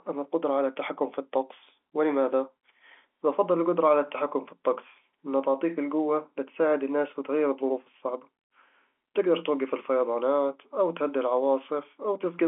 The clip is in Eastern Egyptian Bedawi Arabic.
أم القدرة على التحكم في الطقس؟ ولماذا؟ بفضّل القدرة على التحكم في الطقس، لأنها تعطيك القوة لتساعد الناس وتغير الظروف الصعبة تقدر توقف الفيضانات أو تهدي العواصف أو تسقي